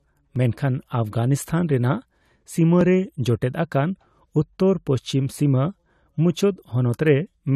ᱢᱮᱱᱠᱷᱟᱱ ᱚᱯᱷᱜᱟᱱᱤᱥᱛᱷᱟᱱ ᱨᱮᱱᱟᱜ ᱥᱤᱢᱟᱹ ᱨᱮ ᱡᱚᱴᱮᱫ ᱟᱠᱟᱱ ᱩᱛᱛᱚᱨᱼᱯᱩᱪᱷᱤᱢ ᱥᱤᱢᱟᱹ ᱢᱩᱪᱟᱹᱫ ᱦᱚᱱᱚᱛ ᱨᱮ